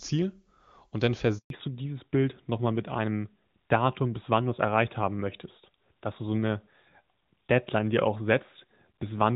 Ziel und dann versiehst du dieses Bild nochmal mit einem Datum, bis wann du es erreicht haben möchtest. Dass du so eine Deadline dir auch setzt, bis wann